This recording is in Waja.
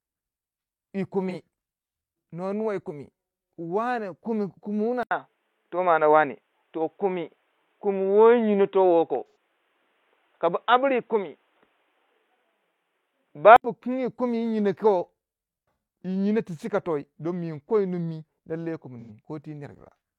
yi kumi, nwo nuwa yi kumi. wa ne kumi wuna na na, toh nana waneh toh kumi kumi woyi nyino towo ko ka bu abure yi kumi ba bu kwewai kumi yi yinoku chika toh don inko yi nunmi ko ti ner wugira.